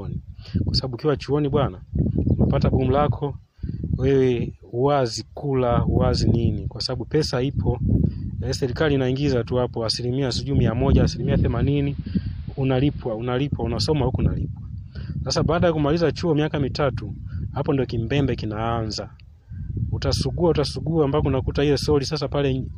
kwa sababu ukiwa chuoni bwana, unapata boom lako wewe, wazi kula, wazi nini, kwa sababu pesa ipo eh, serikali inaingiza tu hapo asilimia sijui mia moja asilimia themanini unalipwa unalipwa unasoma huku unalipwa. Sasa baada ya kumaliza chuo miaka mitatu, hapo ndio kimbembe kinaanza. Utasugua utasugua ambako unakuta ile soli sasa pale